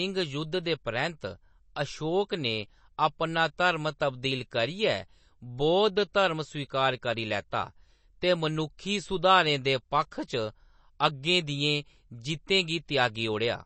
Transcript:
जुद्ध दे परैंत्त अशोक ने अपना धर्म तब्दील करियै बौद्ध धर्म स्वीकार करी लैता, ते मनुक्खी सुधारें दे पक्ख च अग्गें दियें जित्तें गी त्यागी ओड़ेआ।